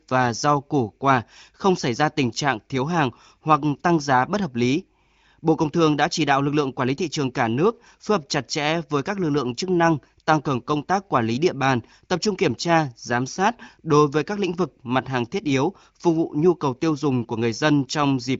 và rau củ quả không xảy ra tình trạng thiếu hàng hoặc tăng giá bất hợp lý, Bộ Công Thương đã chỉ đạo lực lượng quản lý thị trường cả nước phối hợp chặt chẽ với các lực lượng chức năng tăng cường công tác quản lý địa bàn, tập trung kiểm tra, giám sát đối với các lĩnh vực mặt hàng thiết yếu phục vụ nhu cầu tiêu dùng của người dân trong dịp